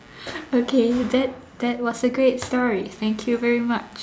okay that that was a great story thank you very much